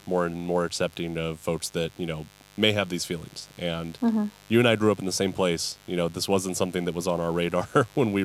more and more accepting of folks that you know may have these feelings. And mm-hmm. you and I grew up in the same place. You know, this wasn't something that was on our radar when we